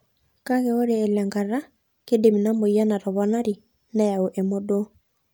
Kake ore elo enkata, keidim ina moyian atoponari neyau emodoo.